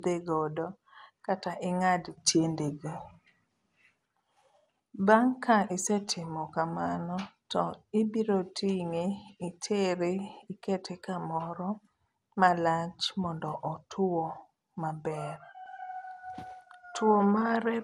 godo, kata ing'ad tiendege. Bang' ka isetimo kamano to ibiro ting'e itere ikete kamoro malach mondo otuo maber. Tuo mare